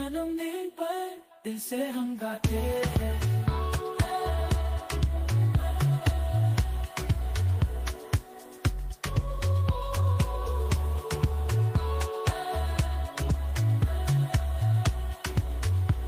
जन्मदिन पर इसे हम गाते हैं